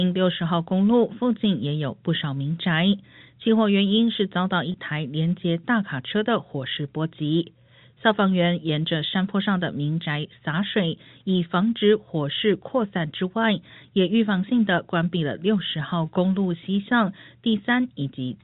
邻六十号公路，附近也有不少民宅。起火原因是遭到一台连接大卡车的火势波及。消防员沿着山坡上的民宅洒水，以防止火势扩散。之外，也预防性的关闭了六十号公路西向第三以及